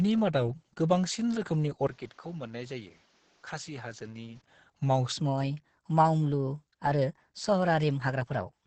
बिनि मादाव गोबांसिन रोखोमनि अर्किडखौ मोननाय जायो, खासी हाजोनि मावसमई, मावमलुह आरो स'हरारिम हाग्राफोराव।